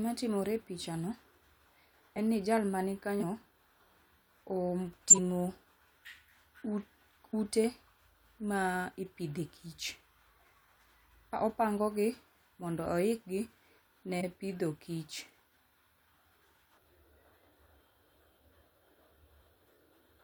Gimatimore e picha no en ni jal manikanyo no oting'o ute ma ipidhe kich. Opango gi mondo oikgi ne pidho kich